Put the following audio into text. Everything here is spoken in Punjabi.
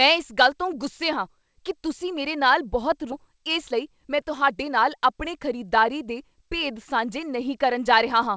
ਮੈਂ ਇਸ ਗੱਲ ਤੋਂ ਗੁੱਸੇ ਹਾਂ ਕੀ ਤੁਸੀਂ ਮੇਰੇ ਨਾਲ ਬਹੁਤ ਇਸ ਲਈ ਮੈਂ ਤੁਹਾਡੇ ਨਾਲ ਆਪਣੇ ਖ਼ਰੀਦਦਾਰੀ ਦੇ ਭੇਦ ਸਾਂਝੇ ਨਹੀਂ ਕਰਨ ਜਾ ਰਿਹਾ ਹਾਂ।